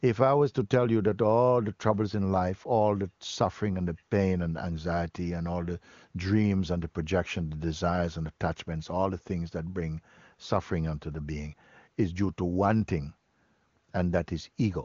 if I was to tell you that all the troubles in life, all the suffering and the pain and anxiety and all the dreams and the projection, the desires and attachments, all the things that bring suffering unto the being is due to one thing, and that is ego.